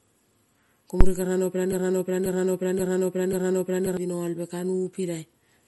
Ko mure gere nano pelane gabinogalve kano pilai.